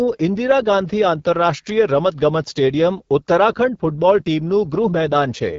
ઇન્દિરા ગાંધી આંતરરાષ્ટ્રીય રમતગમત stadium Uttarakhand football ટીમનું ગૃહ મેદાન છે.